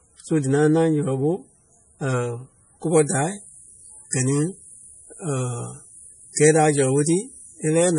so dí ŋaŋ ńâŋ sɔlɔ ɓo Cooper-Ta gɛ ni gɛɛ da zɔlɔ ɓo ti e lɛ́ɛ